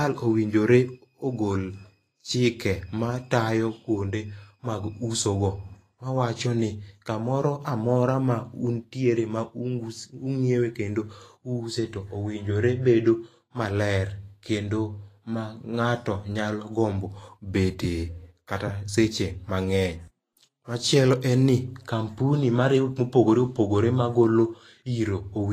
owinjore ogol chike matayo kuonde mag uso go mawacho ni kamoro amora ma untiere ma ung'iewe kondo u use owinjore bedo maler kendo ma ng'ato nyalo gombo bete kata seche mang'eny. Machielo en ni kampuni marego gik mopogore opogore magolo iro